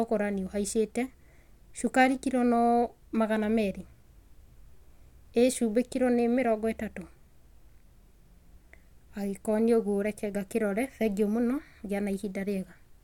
thogora nĩ ũhaicĩte, cukari kirũ no magana merĩ? ĩĩ cumbĩ kirũ nĩ mĩrongo ĩtatũ? Angĩkorũo nĩ ũguo reke ngakĩrore, thengio mũno, gĩa na ihinda rĩega.